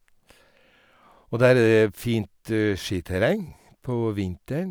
Og der er det fint skiterreng på vinteren.